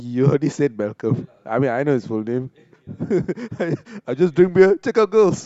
you already said Malcolm I mean I know his full name I just drink beers check out girls